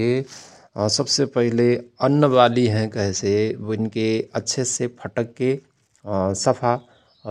कहिके सवसे पहिले अन्नवालि हय कहेसे विनके अच्छेसे फटकके सफा